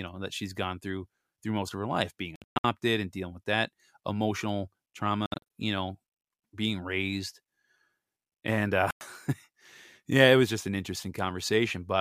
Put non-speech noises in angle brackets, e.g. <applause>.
know, that she's gone through, through most of her life being adopted and dealing with that emotional trauma, you know, being raised, and uh, <laughs> yeah, it was just an interesting conversation. But